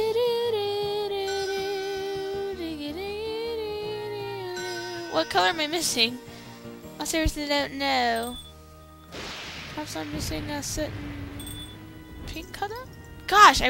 What color am I missing? I seriously don't know. Perhaps I'm missing a certain pink color? Gosh, I